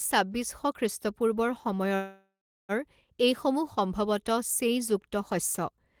ছাব্বিছ শ খ্ৰীষ্টপূৰ্বৰ সময়ৰ এইসমূহ সম্ভৱতঃ ছেঁইযুক্ত শস্য,